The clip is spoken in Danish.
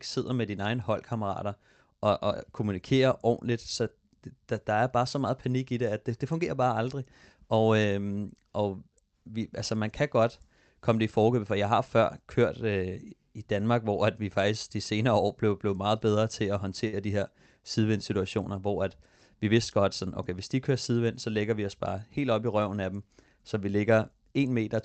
sidder med dine egne holdkammerater og, og kommunikerer ordentligt, så der, der er bare så meget panik i det, at det, det fungerer bare aldrig. Og, øhm, og vi, altså man kan godt komme det i forgøbet, for jeg har før kørt øh, i Danmark, hvor at vi faktisk de senere år blev, blev meget bedre til at håndtere de her sidevindssituationer, hvor at vi vidste godt sådan, okay, hvis de kører sidevind, så lægger vi os bare helt op i røven af dem, så vi ligger en meter,